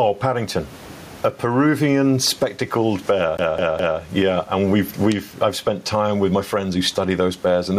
Oh, Paddington. A Peruvian spectacled bear, yeah, and we've we've I've spent time with my friends who study those bears, and